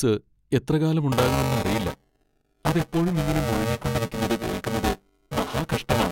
എത്രകാലം ഉണ്ടാകുമെന്ന് അറിയില്ല, അത് എപ്പോഴും ഇങ്ങനെ മുഴങ്ങിക്കൊണ്ടിരിക്കുന്നത് കേൾക്കുന്നത് മഹാകഷ്ടമാണ്.